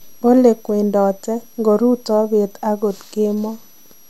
Bolee kwendotet, ngorutoo beet agot keemo.